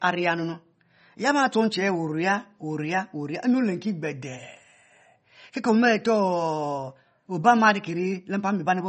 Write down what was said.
chi yanu nu, ya matuong we ori ya ori ye nnu olenki gbede keke areto obama chi kiri le mpam bibaebom